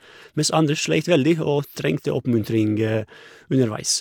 Mens andre sleit veldig og trengte oppmuntring underveis.